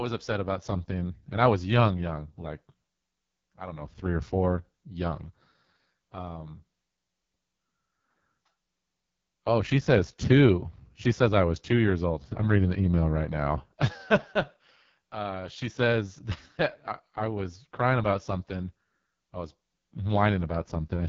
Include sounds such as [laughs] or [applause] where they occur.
was upset about something, and I was young, young, like I don't know, three or four, young. Um. Oh, she says two. She says I was two years old. I'm reading the email right now. [laughs] uh, she says [laughs] that I, I was crying about something. I was whining about something, and